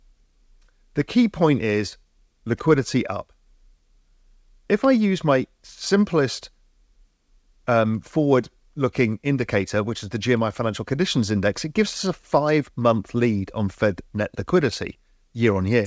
the key point is liquidity up. If I use my simplest um, forward looking indicator, which is the GMI Financial Conditions Index, it gives us a five month lead on Fed net liquidity year on year.